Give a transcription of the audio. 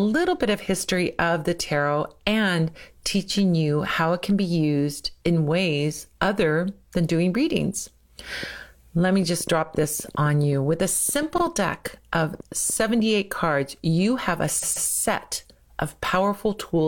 little bit of history of the tarot and teaching you how it can be used in ways other than doing readings. Let me just drop this on you. With a simple deck of 78 cards, you have a set of powerful tools